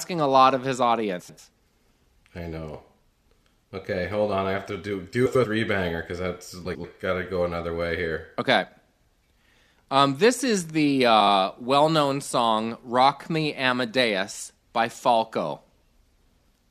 asking a lot of his audience. I know. Okay, hold on. I have to do do a three banger because that's like gotta go another way here. Okay. Um, this is the uh, well-known song "Rock Me Amadeus" by Falco.